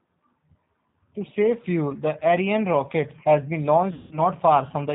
To save fuel, the Ariane rocket has been launched not far from the